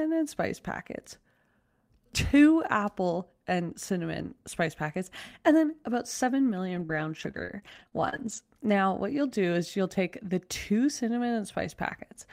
and spice packets, two apple and cinnamon spice packets, and then about 7 million brown sugar ones. Now, what you'll do is you'll take the two cinnamon and spice packets,